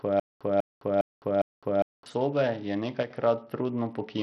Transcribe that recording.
sobe, je nekajkrat trudno pokimal.